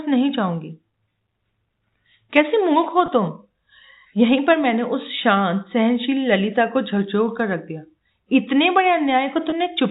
नहीं जाऊंगी कैसे मूर्ख हो तुम यहीं पर मैंने उस शांत सहनशील ललिता को झकझोर कर रख दिया इतने बड़े अन्याय को तुमने